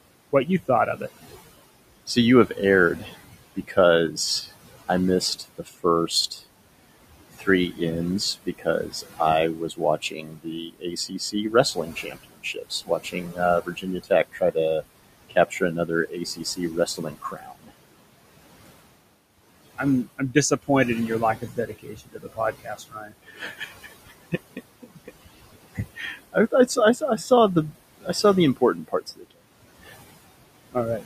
what you thought of it. So you have erred because I missed the first three ins because I was watching the ACC Wrestling Championships, watching uh, Virginia Tech try to capture another ACC Wrestling crown. I'm I'm disappointed in your lack of dedication to the podcast, Ryan. I, I, saw, I, saw, I saw the I saw the important parts of the game. All right.